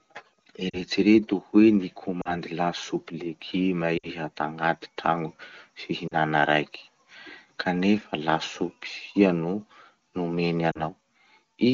Eritsereto hoe nikomandy lasopy leguma iha tagnaty tragno fihinana raiky, kanefa lasopy fia no nomeny anao.